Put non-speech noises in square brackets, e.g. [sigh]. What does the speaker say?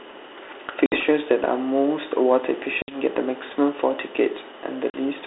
[noise] fixtures that are most water efficient get the maximum four ticks and the least